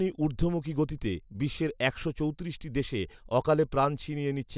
ঊধর্বমুখী গতিতে বিশ্বের একশো চৌত্রিশটি দেশে অকালে প্রাণ ছিনিয়ে নিচ্ছে